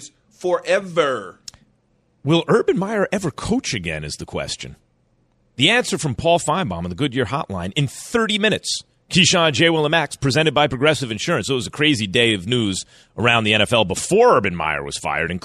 forever will urban meyer ever coach again is the question the answer from paul finebaum on the goodyear hotline in 30 minutes Keyshawn J. Will and Max, presented by Progressive Insurance. it was a crazy day of news around the NFL before Urban Meyer was fired,